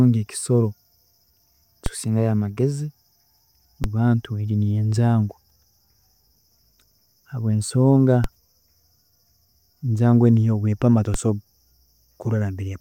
ekisoro ekikusingayo amagezi mu bantu niyo njaangu habwensonga enjaangu egi nobu epama tosobola kurola mbere